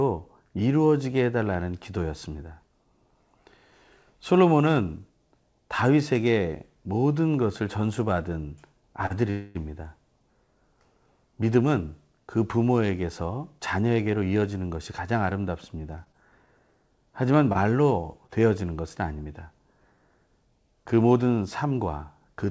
이루어지게 해달라는 기도였습니다. 솔로몬은 다윗에게 모든 것을 전수받은 아들입니다. 믿음은 그 부모에게서 자녀에게로 이어지는 것이 가장 아름답습니다. 하지만 말로 되어지는 것은 아닙니다. 그 모든 삶과 그